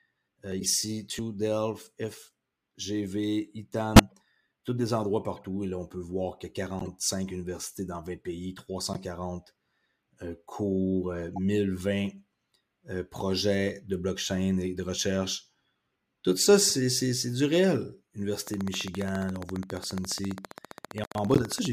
euh, ici, TU, Delft, FGV, ITAM, tous des endroits partout. Et là, on peut voir qu'il y a 45 universités dans 20 pays, 340 euh, cours, 1020 euh, projets de blockchain et de recherche. Tout ça, c'est du réel. Université de Michigan, on voit une personne ici. Et en bas de ça, j'ai